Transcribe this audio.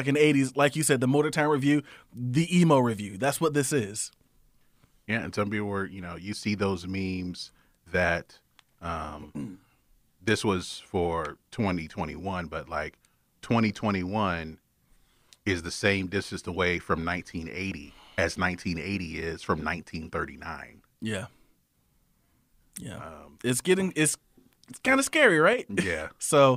like an 80s, like you said, the Motortown Revue, the emo review. That's what this is. Yeah, and some people were, you know, you see those memes that um, mm. this was for 2021, but like 2021 is the same distance away from 1980 as 1980 is from 1939. Yeah. Yeah. Um, it's getting it's it's kind of scary, right? Yeah. so